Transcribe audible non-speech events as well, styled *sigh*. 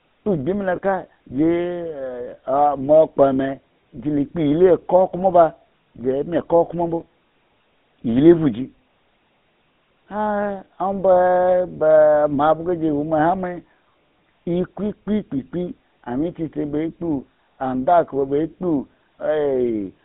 ogbi milo ji mo okpa me jila kpoiyika okmo ba, jimbi ka okmo mbo iyili kdo ji. omba ba ama obgo ji woma ne amoen iku pourpukur, anwye tsitsi ba kp andakubu ba kpu *hesitation*